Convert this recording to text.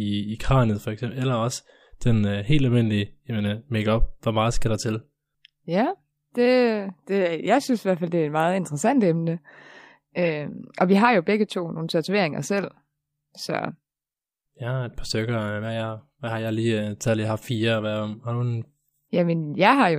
i, i kranet for eksempel, eller også den øh, helt almindelige jamen, øh, make-up. Hvor meget skal der til? Ja, det, det, jeg synes i hvert fald, det er et meget interessant emne. Øhm, og vi har jo begge to nogle tatoveringer selv, så... Jeg har et par stykker, hvad jeg hvad har jeg lige uh, taget? Jeg har fire. Hvad, har du en Jamen, jeg har jo